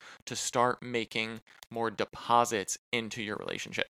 to start making more deposits into your relationship.